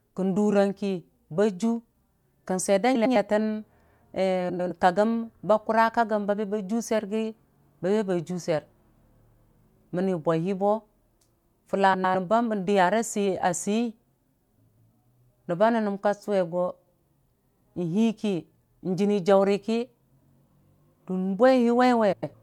kə durong ki baju sweir də nyiletən a kakgəm ba kura kakgən babe baju sweirki ba be ba jʊ sweir də nyiletən a kakgəm ba kʊra kakgən babe bajʊ sweirki ba be ba jʊ swir mənni bwe hii bo fulla nəbbambe dəyara sei a seiʊ nəbba nən nəm ga sʊwe go nhiiki n'jənni jauri ki dun bwehii waiwe